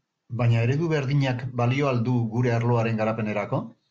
Baina eredu berdinak balio al du gure arloaren garapenerako?